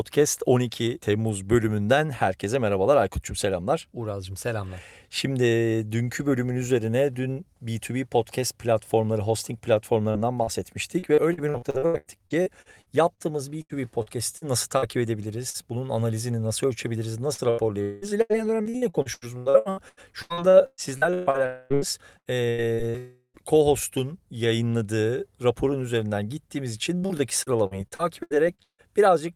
Podcast 12 Temmuz bölümünden herkese merhabalar. Aykut'cum selamlar. Uraz'cım selamlar. Şimdi dünkü bölümün üzerine dün B2B podcast platformları, hosting platformlarından bahsetmiştik ve öyle bir noktada bıraktık ki yaptığımız B2B podcast'i nasıl takip edebiliriz? Bunun analizini nasıl ölçebiliriz? Nasıl raporlayabiliriz? İlerleyen dönemde yine konuşuruz bunları ama şu anda sizlerle paylaştığımız ee, co-host'un yayınladığı raporun üzerinden gittiğimiz için buradaki sıralamayı takip ederek birazcık